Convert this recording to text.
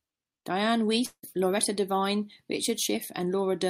Dianne Wiest, Loretta Devine, Richard Schiff and Laura